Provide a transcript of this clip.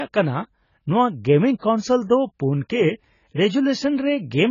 ᱠᱟᱱᱟ ᱱᱚᱶᱟ gaming console ᱫᱚ ᱔ᱠᱮ ᱨᱮᱡᱳᱞᱤᱭᱩᱥᱚᱱ ᱨᱮ ᱜᱮᱢ